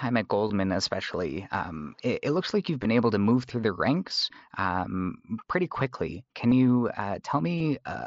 time at Goldman, especially, um, it, it, looks like you've been able to move through the ranks um, pretty quickly. Can you uh, tell me uh,